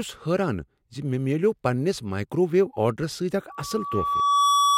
چھس حٲران ز مےٚ ملیوٚو پنٛنس مایکروویو آرڈرس سۭتۍ اکھ اصٕل تحفہٕ۔